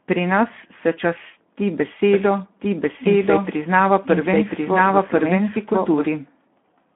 Pri nas se časti besedo in se ji priznava prvenstvo v slovenski kulturi.